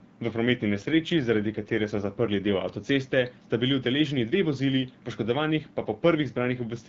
V prometni nesreči, zaradi katere so zaprli del avtoceste, sta bili udeleženi dve vozili, poškodovanih pa po prvih zbranih